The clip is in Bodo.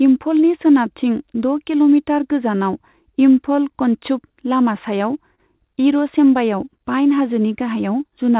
इम्फलनि सोनाबथिं द' किल'मिटार गोजानाव, इम्फल कन्चूप लामा सायाव इर'सेम्बायाव पाइन हाजोनि गाहायाव,